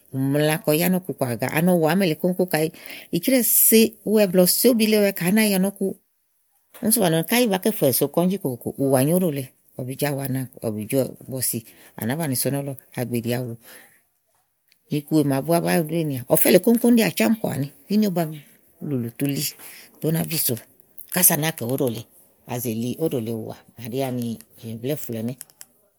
ù mla kɔ yá nɔ̀ku kɔà ani ɔwú àámi èle kóŋ kóŋ kayi ìcrɛ́ɛ sèe wɛ blɛ̀ɛ ú se úbli le ɔwɛ ka ánáya nɔ̀ku úni sú óɖò lèe, ɔ̀bìjà ùwà nɔ̀bìjo bɔ̀sì à nàá banìi so nɔ̀lɔ àgbèɖì àwù, iku wèe màa búá be nì ɔfɛ́ lèe kóŋ kóŋ ɖí àcámpɔ̀ àni. kíni ówó ba lùlù tu li tè ú nàá bisòo kása à nàa kɛ̀wa óɖò lèe àwa zèe li óɖò lèe ùwà màaɖí ani jìmèblɛ́ floò ɛnɛ.